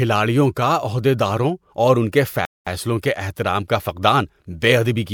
کھلاڑیوں کا عہدیداروں اور ان کے فیصلوں کے احترام کا فقدان بے ادبی کی